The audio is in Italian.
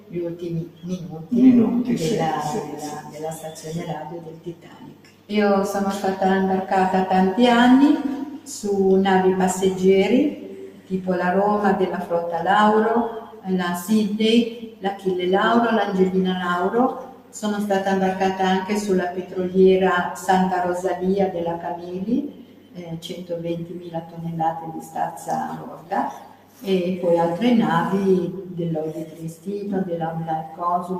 gli ultimi minuti, minuti della, sì, della, sì, della, stazione radio del Titanic. Io sono stata imbarcata tanti anni su navi passeggeri tipo la Roma della flotta Lauro, la Sydney, l'Achille Lauro, l'Angelina Lauro sono stata imbarcata anche sulla petroliera Santa Rosalia della Cameli, eh, 120.000 tonnellate di stazza a lorda, e poi altre navi dell'Olio Tristito, della Black Kosovic,